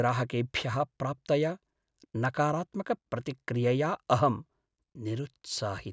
ग्राहकेभ्यः प्राप्तया नकारात्मकप्रतिक्रियया अहं निरुत्साहितः।